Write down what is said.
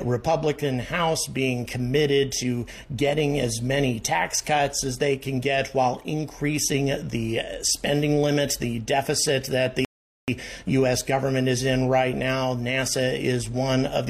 Republican House being committed to getting as many tax cuts as they can get while increasing the spending limit, the deficit that the U.S. government is in right now. NASA is one of